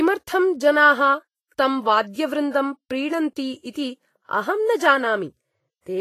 किमर्थं जनाः तं वाद्यवृन्दं प्रीणन्ति इति अहं न जानामि।